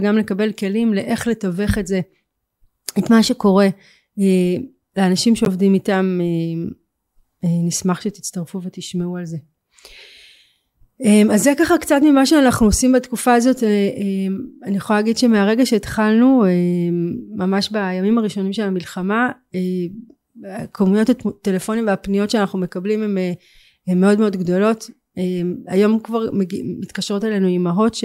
וגם לקבל כלים לאיך לתווך את זה את מה שקורה לאנשים שעובדים איתם נשמח שתצטרפו ותשמעו על זה אמ, אז זה ככה קצת ממה שאנחנו עושים בתקופה הזאת אה, אמ, אני יכולה להגיד שמהרגע שהתחלנו אה, ממש בימים הראשונים של המלחמה אה, כמויות הטלפונים והפניות שאנחנו מקבלים הן מאוד מאוד גדולות היום כבר מתקשרות אלינו אימהות